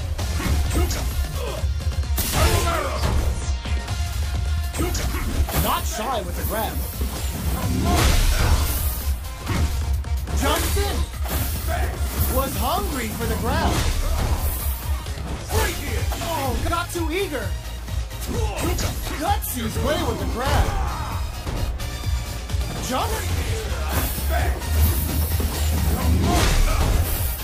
Not shy with the grab. was hungry for the ground. Oh, got too eager. Gutsy's way with the grab. Jump.